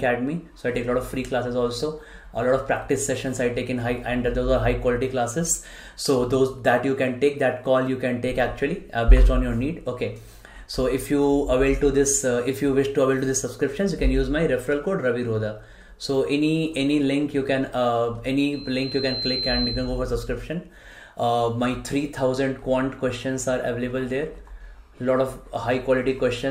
Unacademy so i take a lot of free classes also a lot of practice sessions i take in high and those are high quality classes so those that you can take that call you can take actually uh, based on your need okay so if you avail to this uh, if you wish to avail to the subscriptions you can use my referral code RAVIRODHA so any any link you can uh, any link you can click and you can go for subscription uh, my 3000 quant questions are available there. A lot of high quality questions